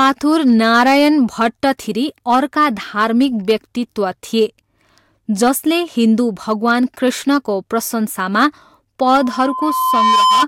नारायण भट्टथिरी अर्का धार्मिक व्यक्तित्व थिए जसले हिन्दु भगवान कृष्णको प्रशंसामा पदहरूको सङ्ग्रह